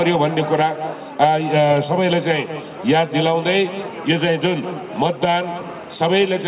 पर्यो भन्ने कुरा सबैलाई चाहिँ याद दिलाउँदै यो चाहिँ जुन मतदान सबैले